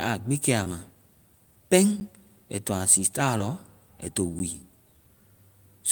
a kɛ a ma. Pɛŋ ai to a sii ta lɔ ai to wii. So